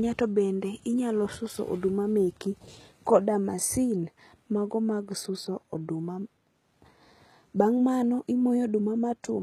to bende inyalo suso oduma meki koda masin mago mag suso oduma. Bang' mano imoyo oduma matwo